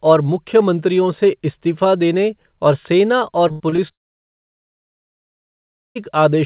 और मुख्यमंत्रियों से इस्तीफा देने और सेना और पुलिस आदेशों